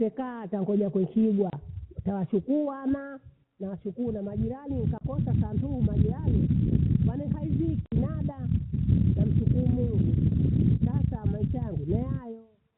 tangoja techingwaa. Ntawachukuu wana, nawashukuru namajirani, nikakosa santuru majirani waneka iziki nada wamshukuru mungu. Sasa maisha yangu ni hayo.